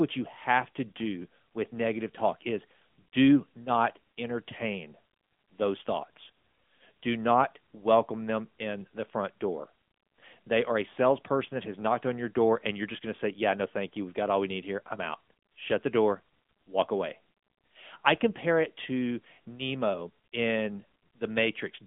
what you have to do with negative talk is do not entertain those thoughts. Do not welcome them in the front door. They are a salesperson that has knocked on your door and you're just going to say, "Yeah, no thank you. We've got all we need here. I'm out." Shut the door, walk away. I compare it to Nemo in the Matrix,